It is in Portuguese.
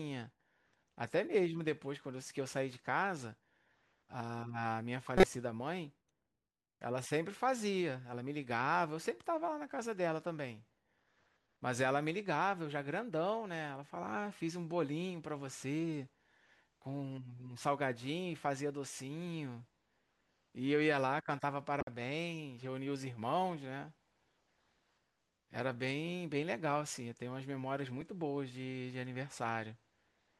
Até mesmo depois, quando eu que eu saí de casa, a, a minha falecida mãe, ela sempre fazia. Ela me ligava, eu sempre estava lá na casa dela também. Mas ela me ligava, eu já grandão, né? Ela falava, ah, fiz um bolinho pra você, com um salgadinho, fazia docinho. E eu ia lá, cantava parabéns, reunia os irmãos, né? Era bem, bem legal, assim. Eu tenho umas memórias muito boas de, de aniversário.